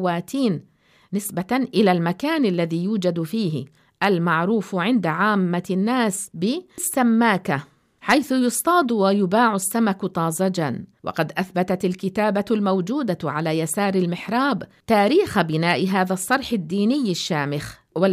الحواتين نسبة إلى المكان الذي يوجد فيه المعروف عند عامة الناس بالسماكة حيث يصطاد ويباع السمك طازجا وقد اثبتت الكتابه الموجوده على يسار المحراب تاريخ بناء هذا الصرح الديني الشامخ